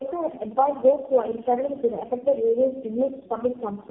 also advised those who are travelling to the affected areas to use public transport